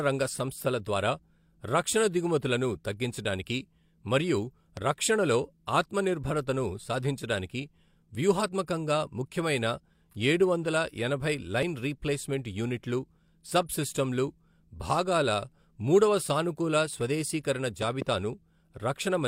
రంగ సంస్థల ద్వారా రక్షణ దిగుమతులను తగ్గించడానికి మరియు రక్షణలో ఆత్మనిర్భర్తత ను సాధించడానికి వ్యూహాత్మకంగా ముఖ్యమైన ఏడువందల ఎనభై లైన్ రీప్లేస్మెంట్ యూనిట్లు సబ్ సిస్టమ్లు భాగాల మూడవ సానుకూల స్వదేశీకరణ జాబితాను రక్షణ